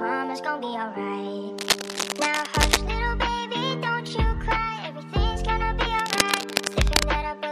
mama's gonna be alright Now hush,